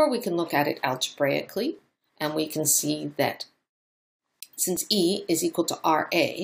we can look at it algebraically and we can see that since E is equal to RA,